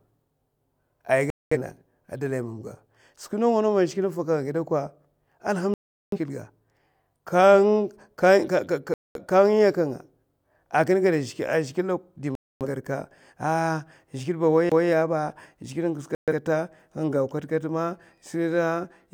ay kinè a dlay mamga skwi nawa nawa man zhigilè avaka allahamdillahi zhigilè ga, yakanga a gadana a zhigilè, ay di man agada ahh zhigilè ba awayy ba,